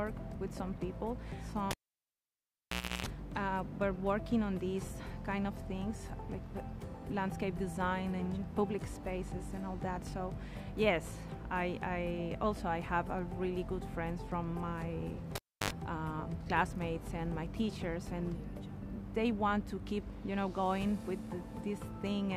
with some people. Some uh, were working on these kind of things, like landscape design and public spaces and all that. So, yes, I, I also I have a really good friends from my uh, classmates and my teachers, and they want to keep you know going with the, this thing